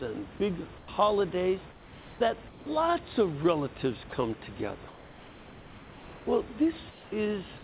and big holidays that lots of relatives come together. Well, this is